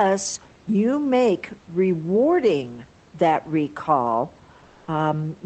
you make rewarding that recall um,